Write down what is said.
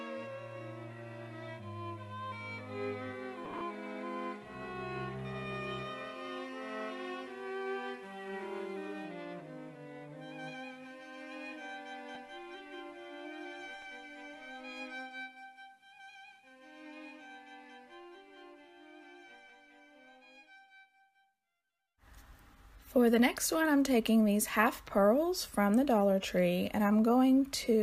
For the next one, I'm taking these half pearls from the Dollar Tree and I'm going to